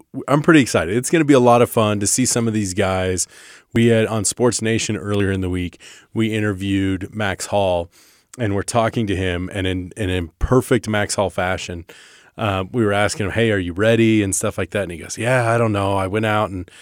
I'm pretty excited. It's going to be a lot of fun to see some of these guys. We had on Sports Nation earlier in the week, we interviewed Max Hall, and we're talking to him, and in and in perfect Max Hall fashion, uh, we were asking him, "Hey, are you ready?" and stuff like that, and he goes, "Yeah, I don't know. I went out and